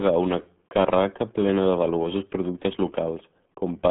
una carraca plena de valuosos productes locals, com pal